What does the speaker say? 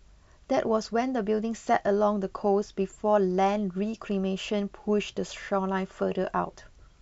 that was when the building sat along the coast before land reclamation push the shoreline further out